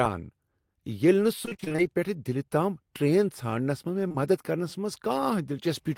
ژران ییٚلہ نہٕ سہ چننے پیٹھ دلہ تام ٹرین ژھانڈنس منٛز مےٚ مدد کرنس منٛز کانٛہہ دلچسپی